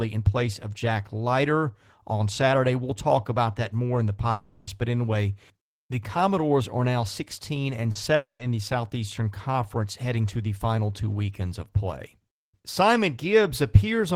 in place of Jack Leiter on Saturday. We'll talk about that more in the podcast. But anyway, the Commodores are now 16 and 7 in the Southeastern Conference heading to the final two weekends of play. Simon Gibbs appears